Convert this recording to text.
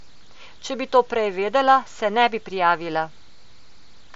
Če bi to prej vedela, se ne bi prijavila.